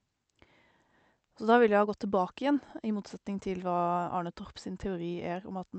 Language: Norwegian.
Så da vil det jo ha gått tilbake igjen, i motsetning til hva Arne Torp sin teori er, om at